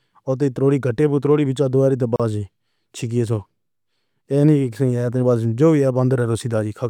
اتری گھاٹے پر ترودی وچار دو ہری دیوی چیزوں سے۔ اینی سنگھ یا دیواس۔ جو بھی باندر ہے رسیدار